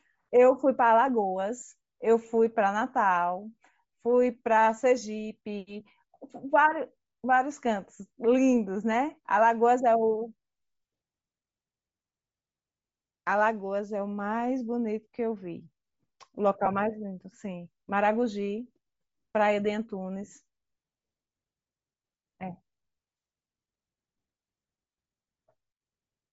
Eu fui para Alagoas, eu fui para Natal, fui para Sergipe, fu- vários, vários cantos lindos, né? Alagoas é o Alagoas é o mais bonito que eu vi, o local mais lindo, sim. Maragogi, Praia de Antunes. É.